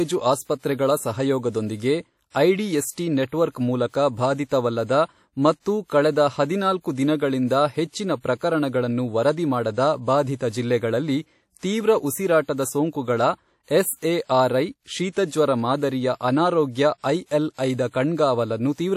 ಆಸ್ಪತ್ರೆಗಳ ಸಹಯೋಗದೊಂದಿಗೆ IDST network ಮೂಲಕ ಬಾಧಿತವಲ್ಲದ ಮತ್ತು ಕಳೆದ ಹದಿನಾಲ್ಕು ದಿನಗಳಿಂದ ಹೆಚ್ಚಿನ ಪ್ರಕರಣಗಳನ್ನು ವರದಿ ಮಾಡದ ಬಾಧಿತ ಜಿಲ್ಲೆಗಳಲ್ಲಿ ತೀವ್ರ ಉಸಿರಾಟದ ಸೋಂಕುಗಳ ಎಸ್ಎಆರ್ಐ ಶೀತಜ್ವರ ಮಾದರಿಯ ಅನಾರೋಗ್ಯ ಐಎಲ್ಐ ದ ಕಣ್ಗಾವಲನ್ನು